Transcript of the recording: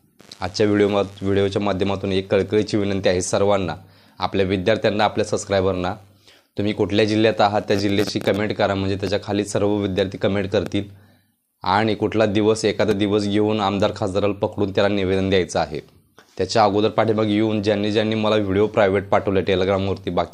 आजच्या व्हिडिओ व्हिडिओच्या माध्यमातून एक कळकळीची विनंती आहे सर्वांना आपल्या विद्यार्थ्यांना आपल्या सबस्क्रायबरना तुम्ही कुठल्या जिल्ह्यात आहात त्या जिल्ह्याची कमेंट करा म्हणजे त्याच्या खाली सर्व विद्यार्थी कमेंट करतील आणि कुठला दिवस एखादा दिवस घेऊन आमदार खासदाराला पकडून त्याला निवेदन द्यायचं आहे त्याच्या अगोदर पाठीमाग येऊन ज्यांनी ज्यांनी मला व्हिडिओ प्रायव्हेट पाठवले टेलिग्रामवरती बाकी